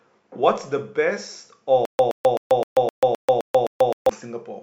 what's the best or Singapore